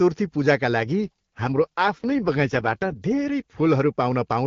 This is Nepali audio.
चतुर्थी पूजाका लागि हाम्रो आफ्नै बगैँचाबाट धेरै फुलहरू पाउन